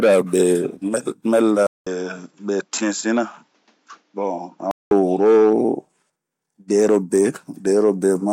bee, mɛlra bee beti sina, bon hanwe woro de'ero be,